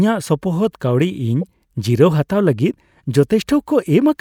ᱤᱧᱟᱹᱜ ᱥᱚᱯᱚᱦᱚᱫ ᱠᱟᱹᱣᱰᱤ ᱤᱧ ᱡᱤᱨᱟᱹᱣ ᱦᱟᱛᱟᱣ ᱞᱟᱹᱜᱤᱫ ᱡᱚᱛᱷᱮᱥᱴᱚ ᱠᱚ ᱮᱢ